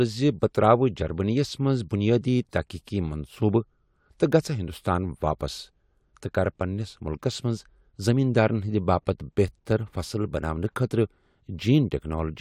زِ بہٕ ترٛاوٕ جرمٔنِیَس منٛز بُنیٲدی تٔحقیٖٮقی منصوٗبہٕ تہٕ گَژھٕ ہِنٛدُستان واپس تہٕ کَرٕ پنٛنِس مُلکس منٛز زٔمیٖن دارن ہِنٛدِ باپتھ بہتر فصٕل بناونہٕ خٲطرٕ جیٖن ٹیٚکنالجی